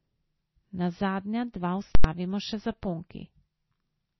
Na zadnja dva vstavimo še zaponki.